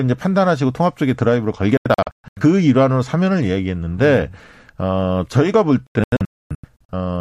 이제 판단하시고 통합 쪽에 드라이브로 걸겠다. 음. 그 일환으로 사면을 이야기했는데, 음. 어, 저희가 볼 때는, 어,